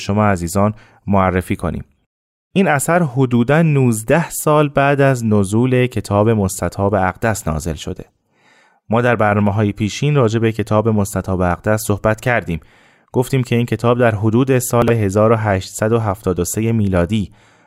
شما عزیزان معرفی کنیم این اثر حدودا 19 سال بعد از نزول کتاب مستطاب اقدس نازل شده ما در برنامه های پیشین راجع به کتاب مستطاب اقدس صحبت کردیم گفتیم که این کتاب در حدود سال 1873 میلادی